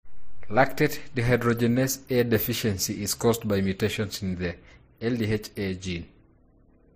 Lactate dehydrogenase A deficiency is caused by mutations in the LDHA gene.